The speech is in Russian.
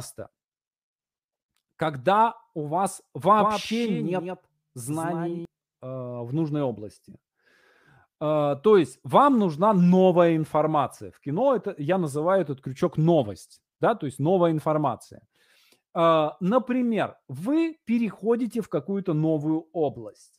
когда у вас вообще нет знаний а, в нужной области. А, то есть вам нужна новая информация. В кино это я называю этот крючок новость, да, то есть новая информация. например, вы переходите в какую-то новую область